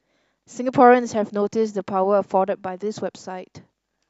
Singaporeans have noticed the power afforded by this website